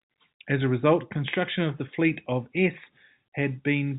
As a result, construction of the fleet of s had been